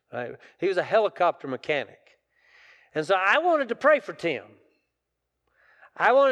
Right? He was a helicopter mechanic. And so I wanted to pray for Tim. I wanted